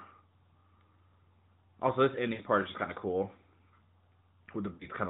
Also, this ending part is just kind of cool, with the beats kind